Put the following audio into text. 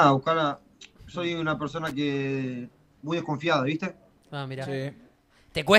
buscarla. Soy una persona que muy desconfiada, ¿viste? Ah, mira. ¿Te